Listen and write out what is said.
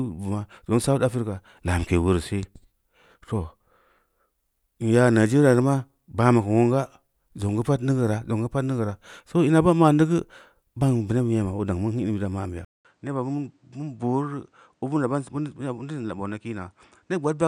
buma, zongn south africa lankee uleureu se too ī yaa nigeria reu maa ban beu geu nunga, zong geu pad nengeera zong geu pad neugeura, soo ina baa ma’nneu geu ban veneb nyem oo dang bin ku in bira ma’n beya, neba bin booreu reu, obina bani bani sin boni kii naa, neb gbaad bira